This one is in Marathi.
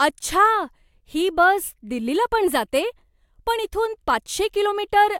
अच्छा! ही बस दिल्लीला पण जाते? पण इथून पाचशे किलो मीटर